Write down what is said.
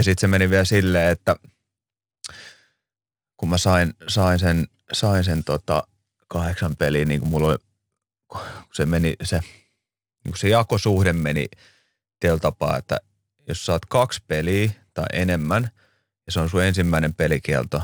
sitten se meni vielä silleen, että kun mä sain, sain sen, sain sen tota kahdeksan peliä, niin kun mulla oli, kun se meni se, niin kun se jakosuhde meni tietyllä tapaa, että jos saat kaksi peliä tai enemmän, ja se on sun ensimmäinen pelikielto,